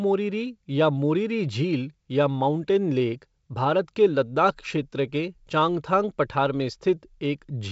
मोरिरी या मोरिरी झील या माउंटेन लेक, भारत के लद्दाख क्षेत्र के चांगथांग पठार में स्थित एक